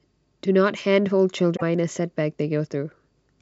do not handhold children minor setback they go through